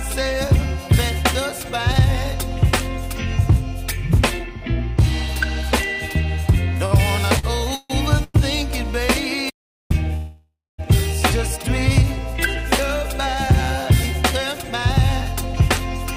street.